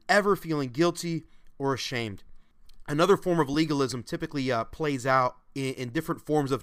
ever feeling guilty or ashamed. Another form of legalism typically uh, plays out in, in different forms of